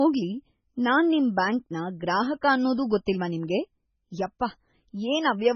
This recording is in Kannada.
ಹೋಗ್ಲಿ, ನಾನ್ ನಿಮ್ ಬ್ಯಾಂಕ್ನ ಗ್ರಾಹಕ ಅನ್ನೋದೂ ಗೊತ್ತಿಲ್ವಾ ನಿಮ್ಗೆ? ಯಪ್ಪ, ಏನ್‌